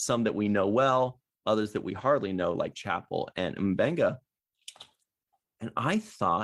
some that we know well, others that we hardly know, like Chapel and Mbenga. And I thought